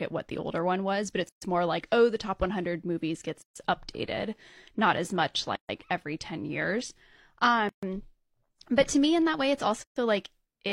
at what the older one was but it's more like oh the top 100 movies gets updated not as much like every 10 years um but to me in that way it's also like